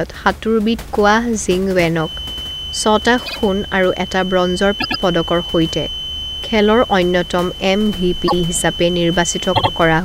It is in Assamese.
সাঁতোৰবিদ কোৱাহ জিং ৱেনক ছটা সোণ আৰু এটা ব্ৰঞ্জৰ পদকৰ সৈতে খেলৰ অন্যতম এমভিপি হিচাপে নিৰ্বাচিত কৰা